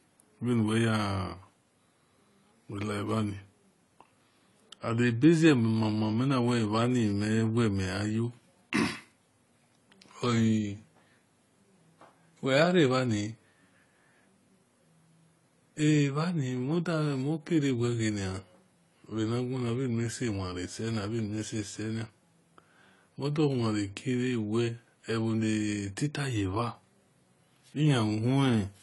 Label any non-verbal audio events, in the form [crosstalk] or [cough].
anuweyerulevoni abezemama miniweavani mihiyo [noise] oe wearavani [hesitation] onukadawean vanigena vanimisewirase vanimisaseni onudewerakara weo oronatitayiha iyauhn